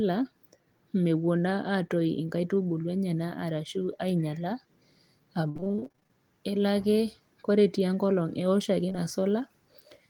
sola, mewuo naa atoyu inkaitubulu enyena arashu ainyala, amu elo ake ore etii enkolong' eosh ake ina sola